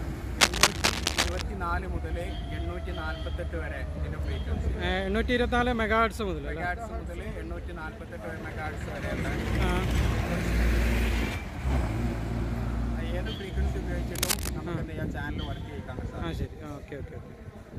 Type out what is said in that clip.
എണ്ണൂറ്റി ഇരുപത്തി നാല് മുതൽ എണ്ണൂറ്റി നാൽപ്പത്തെട്ട് വരെ ഇതിന്റെ ഫ്രീക്വൻസി എണ്ണൂറ്റി ഇരുപത്തിനാല് മെഗാഡ്സ് മുതൽ മെഗാഡ്സ് മുതൽ എണ്ണൂറ്റി നാൽപ്പത്തെട്ട് മെഗാഡ്സ് വരെയുള്ള ഏത് ഫ്രീക്വൻസി ഉപയോഗിച്ചിട്ടും നമുക്ക് എന്ത് ചെയ്യാം ചാനൽ വർക്ക് ചെയ്യിക്കാൻ ആ ശരി ഓക്കെ ഓക്കെ ഓക്കെ